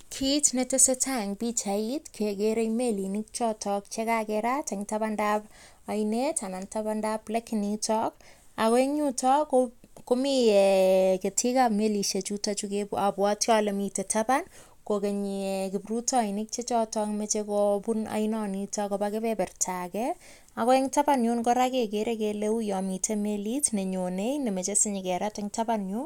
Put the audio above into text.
Kiit neteseta en pichait kekere melinik chotok chekakerat en tabantab oinet anan tabantab lake initon ak en yuto komii ketikab melishe chuton chuu obwoti olee miten taban kokeni kiprutoinik chechotok moche kobun oiniton kobaa kebeberta akee, ak ko en taban yuno kora kekere kelee uyoon miten meliit nenyone nemoche sinyokerat en taban yuu